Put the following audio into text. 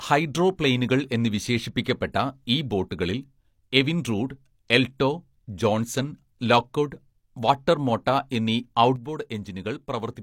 ഹൈഡ്രോപ്ലെയിനുകൾ എന്ന് വിശേഷിപ്പിക്കപ്പെട്ട ഈ ബോട്ടുകളിൽ Evinrude, Elto, Johnson, Lockwood, Watermota എന്നീ ഔട്ട്ബോർഡ് എഞ്ചിനുകൾ